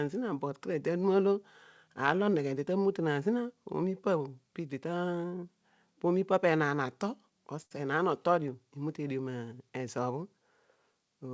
zina but kade aduma aar olo oneghe dio ta merta zina, omo ipa bho pidi ta engan na to dio emute meezo bho,